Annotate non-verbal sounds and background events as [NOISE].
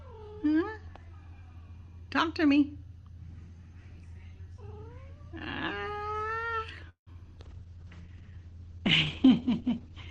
Huh? Talk to me. Ah. [LAUGHS]